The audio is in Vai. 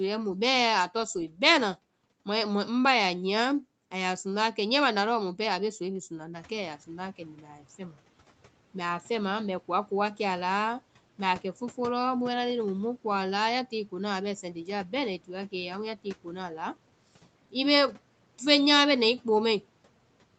soeiɛ bɛɛ a tɔŋ soei bɛna, mɔĩ ŋ bá yaa nyia ai ya sunda wakɛ, nyiɛ banda lɔɔ mu pɛɛ a bee soei bhii sunda ŋ nda, kɛ a ya sunda wa kɛ ni mbɛ a fɛɛ ma, mbɛ a fɛma, mbɛ koa ko wakɛ a laa, mbɛ a kɛ fofo lɔ mu bɛ ŋna leŋɛ nu muĩ mu ko a laa, ya tie i kona ala sɛtija bɛɛna i ti wa kɛ i ye, amu ya tie i kona a la i bee- feŋ nyama bee na i kpoo mai,